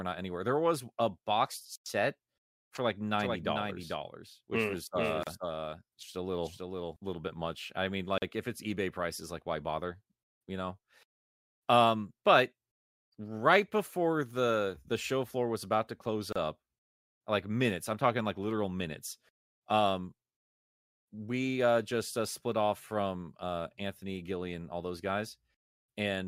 not anywhere. There was a boxed set for like ninety dollars, which mm. was uh just a little little bit much. I mean, like if it's eBay prices, like why bother? You know? Um, but right before the the show floor was about to close up, like minutes, I'm talking like literal minutes. Um, we uh, just uh, split off from uh, Anthony, Gilly, and all those guys. And